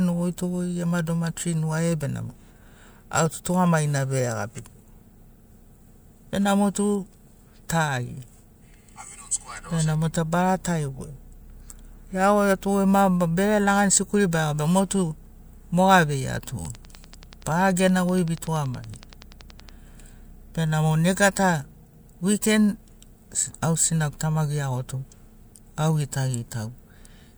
gagenogoitogoi gema domatri nugariai benamo autu tugamagina be gabigu benamo tu tagi benamo bara tagi goi geagoto ma be bege lagani sikuli baeago be motu moga aveiato bara gena goi vetugamagi benamo nega ta wiken au sinagu tamagu geagoto au gitagitagu